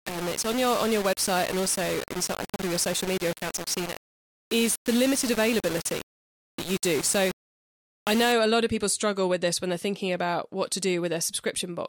and it's on your on your website and also in some, a couple of your social media accounts. I've seen it is the limited availability that you do. So I know a lot of people struggle with this when they're thinking about what to do with their subscription